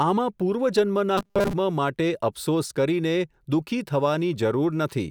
આમાં પૂર્વજન્મના કર્મ, માટે અફસોસ કરીને, દુઃખી થવાની જરૂર નથી.